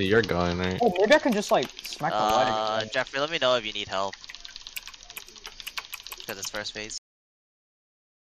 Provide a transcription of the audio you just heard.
you're going right. Oh, maybe I can just like smack the uh, light. Jeffrey, let me know if you need help. Cause it's first phase.